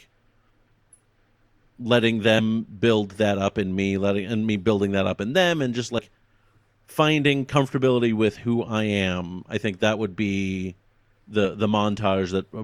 letting them build that up in me, letting and me building that up in them, and just like finding comfortability with who I am. I think that would be the the montage that